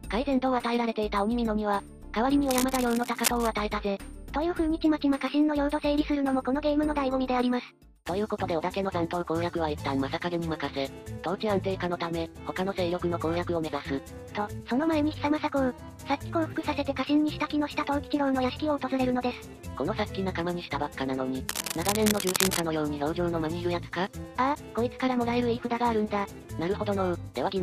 改善度を与えられていた鬼美野には、代わりに小山田領の高戸を与えたぜ。という風にちまちま家臣の領土整理するのもこのゲームの醍醐味であります。ということで織田家の残党攻略は一旦正影に任せ、統治安定化のため、他の勢力の攻略を目指す。と、その前に久政公、さっき降伏させて家臣にした木下藤吉郎の屋敷を訪れるのです。このさっき仲間にしたばっかなのに、長年の重臣家のように表情の間にいるやつかああ、こいつからもらえるいい札があるんだ。なるほどのでは技